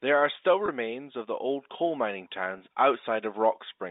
There are still remains of the old coal mining towns outside of Rock Springs.